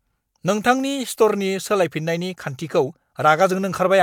नोंथांनि स्ट'रनि सोलायफिन्नायनि खान्थिखौ रागा जोंनो ओंखारबाय